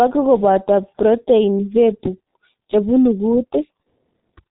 kopoto ptotein vhepunu kutik.